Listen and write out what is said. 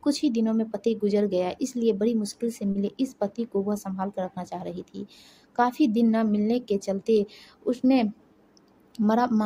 कुछ ही दिनों में पति गुजर गया इसलिए बड़ी मुश्किल से मिले इस पति को वह संभाल कर रखना चाह रही थी काफ़ी दिन न मिलने के चलते उसने मरा मान